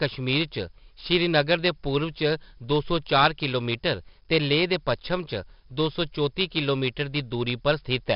कश्मीर च श्रीनगर दे पूरव च दो सौ चार किल्लोमीटर ते लेह दे पच्छम च दो सौ चौती किल्लोमीटर दी दूरी पर स्थित